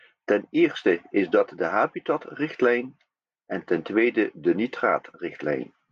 Ten eerste is dat de habitatrichtlijn en ten tweede de nitraatrichtlijn.